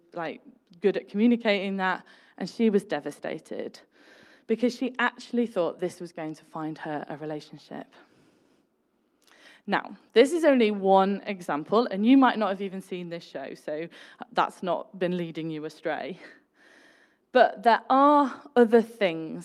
like good at communicating that, and she was devastated because she actually thought this was going to find her a relationship. Now, this is only one example, and you might not have even seen this show, so that's not been leading you astray. But there are other things